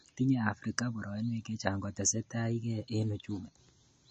Tinyei afrika boroinwek chechang kotesetaikei eng uchumi